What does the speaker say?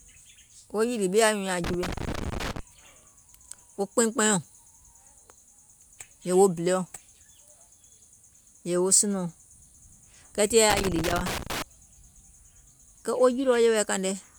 Wo yìlì ɓieɔ̀ kȧìŋ nɛ anyùùŋ nyaŋ jiwe, wo kpɛinkpɛiɔ̀ŋ, yèè wo biliɔ̀, yèè wo sunɔ̀ɔŋ, kɛɛ tii yaȧ yìlì jawa, kɛɛ wo yilìɔ yè wɛɛ̀ kȧìŋ nɛ,